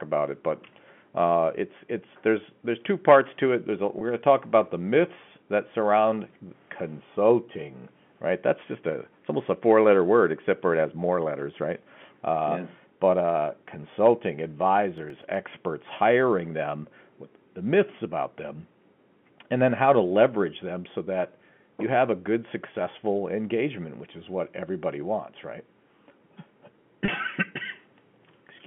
about it, but uh, it's it's there's there's two parts to it. There's a, we're going to talk about the myths that surround consulting, right? That's just a it's almost a four-letter word, except for it has more letters, right? Uh, yes. But uh, consulting, advisors, experts, hiring them, the myths about them, and then how to leverage them so that you have a good, successful engagement, which is what everybody wants, right?